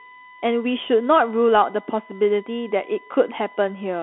and we should not rule out the possibility that it could happen here